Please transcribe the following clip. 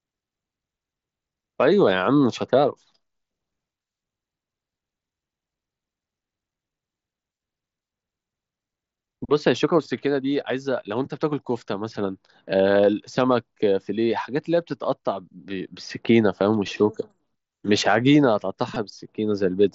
ايوه يا عم مش هتعرف بص هي الشوكة والسكينة دي عايزة لو انت بتاكل كفتة مثلا آه، سمك آه، فيليه حاجات اللي هي بتتقطع ب- بالسكينة فاهم والشوكة مش عجينة هتقطعها بالسكينة زي البيتزا